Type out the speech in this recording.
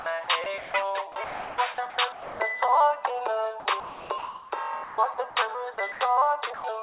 the papers are talking to